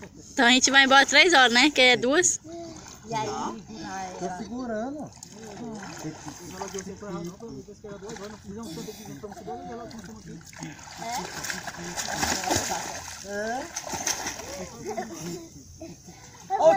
Então a gente vai embora três horas, né? Que é duas. E aí? Tô segurando, ó. Ela deu sempre a razão para mim, que era duas horas, fizemos tudo aqui, juntamos tudo, e ela consumou aqui. É? Ô,